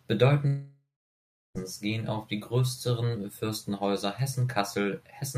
Bedeutende Hessens gehen auf die größeren Fürstenhäuser Hessen-Kassel,